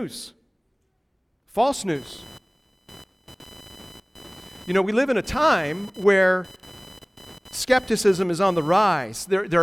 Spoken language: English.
news, false news. You know, we live in a time where skepticism is on the rise. There, there